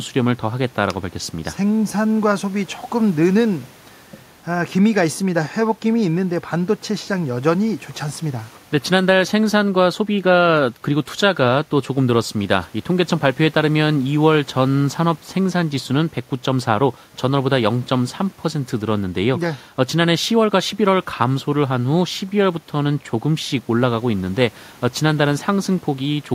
수렴을 더 하겠다라고 밝혔습니다. 생산과 소비 조금 느는 아, 기미가 있습니다. 회복 기미 있는데 반도체 시장 여전히 좋지 않습니다. 네, 지난달 생산과 소비가 그리고 투자가 또 조금 늘었습니다. 이 통계청 발표에 따르면 2월 전 산업 생산 지수는 109.4로 전월보다 0.3% 늘었는데요. 네. 어, 지난해 10월과 11월 감소를 한 후 12월부터는 조금씩 올라가고 있는데 어, 지난달은 상승폭이